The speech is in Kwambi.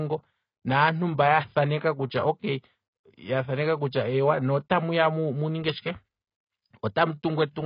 elongo, naantu mba ya thaneka kutya eewa, ne otamuya muninge tshike, otamuya mutunge etungo